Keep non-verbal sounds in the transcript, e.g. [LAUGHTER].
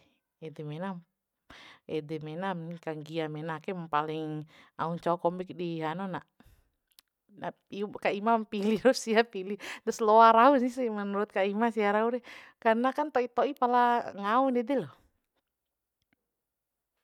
ede menam ede menam kanggia mena ke mpaling au ncau kombik di hanu na [UNINTELLIGIBLE] iup ka imam pili [LAUGHS] raus sia pili trus loa rau si si menurut ka ima sia rau re karna kan to'i to'i pala ngau ndede lo